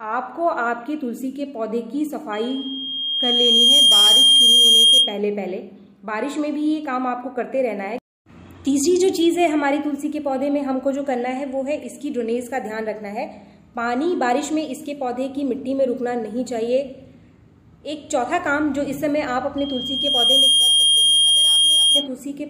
आपको आपकी तुलसी के पौधे की सफाई कर लेनी है बारिश शुरू होने से पहले पहले बारिश में भी ये काम आपको करते रहना है तीसरी जो चीज़ है हमारी तुलसी के पौधे में हमको जो करना है वो है इसकी ड्रेनेज का ध्यान रखना है पानी बारिश में इसके पौधे की मिट्टी में रुकना नहीं चाहिए एक चौथा काम जो इस समय आप अपने तुलसी के पौधे में कर सकते हैं अगर आपने अपने तुलसी के